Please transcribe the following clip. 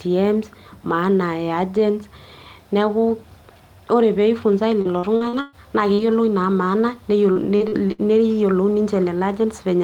ATMs maana e agents, neku ore pee eifunsae iltunganak naa keyiolou maana, netumoki ninche lelo